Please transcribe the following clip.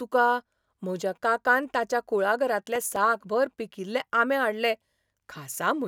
तुका, म्हज्या काकान ताच्या कुळागरांतले साकभर पिकिल्ले आंबे हाडले, खासा